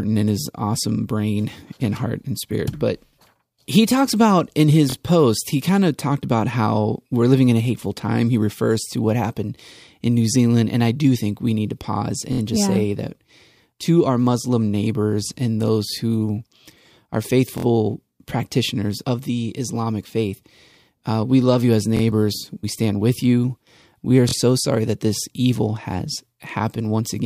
and his awesome brain and heart and spirit. But he talks about in his post, he kind of talked about how we're living in a hateful time. He refers to what happened in New Zealand. And I do think we need to pause and just yeah. say that to our Muslim neighbors and those who are faithful practitioners of the Islamic faith, uh, we love you as neighbors. We stand with you. We are so sorry that this evil has happened once